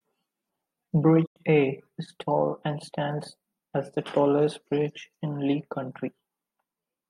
Bridge A is tall and stands as the tallest bridge in Lee County.